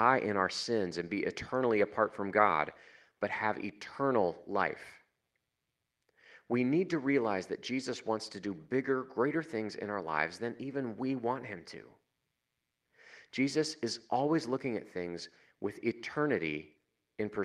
die in our sins and be eternally apart from God, but have eternal life. We need to realize that Jesus wants to do bigger, greater things in our lives than even we want him to. Jesus is always looking at things with eternity in